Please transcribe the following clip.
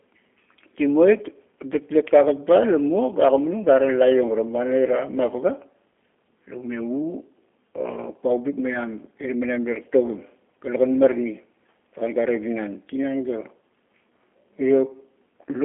Timoit, ebat talet kagat ba la muo ga agamanung gare la laiong ora, muana ira mapaga? La me u upaubip maiam inamaniap mila taktogim, ga talegan marani gare tinan. Tinan ga, mirie